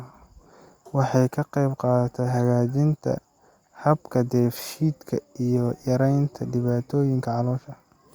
Waxay ka qaybqaadataa hagaajinta habka dheef-shiidka iyo yaraynta dhibaatooyinka caloosha.